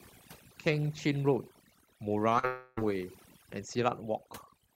Keng Chin Road Murai Farmway and Silat Walk